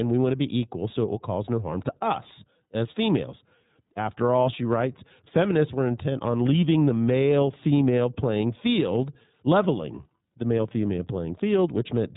and we want to be equal, so it will cause no harm to us as females. After all, she writes, feminists were intent on leaving the male female playing field, leveling the male female playing field, which meant